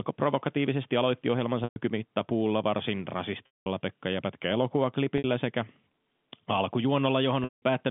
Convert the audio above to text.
melko provokatiivisesti aloitti ohjelmansa nykymittapuulla varsin rasistisella Pekka ja Pätkä elokuvaklipillä sekä alkujuonnolla, johon päättänyt